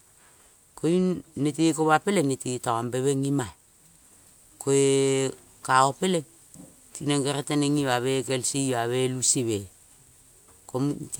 Koing nete koma peleng nete tombe meng imaea. Koe, kao peleng ti neng gerel teneng imame kelse ima me luseme. Komute